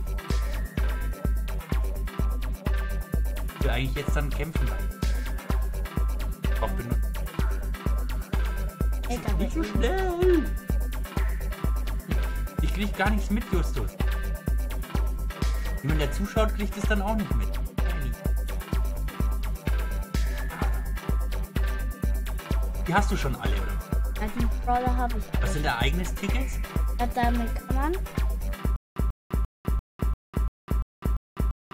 jetzt dann kämpfen dann. Auch benutzen. Hey, nicht so schnell! Ich krieg gar nichts mit, Justus. Wenn der zuschaut, kriegt es dann auch nicht mit. Die hast du schon alle, oder? Ja, also, die Brawler habe ich. Was sind Ereignistickets? Ja, damit kann man.